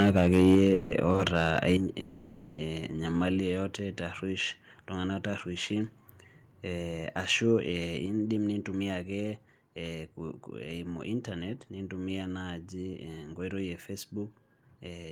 akeyie oota enyamali yeyote iltunganak taruosh, tarushin, ashu idim nintumia ake eimu internet nitumia naji enkoitoi,e facebook ee